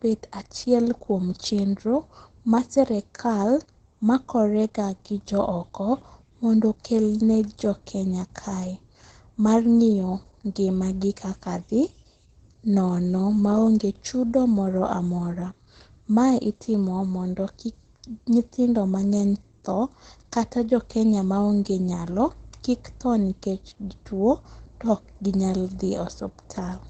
bet achiel kuom chenro ma sirikal makorega gi jo oko mondo okel ne Jokenya kae mar ng'iyo ngimagi kaka dhi nono maonge chudo mora mora. Mae itimo mondo kik nyithindo mang'eny tho kata jo Kenya maonge nyalo kik tho nikech gitwo to ok ginyal dhi osuptal.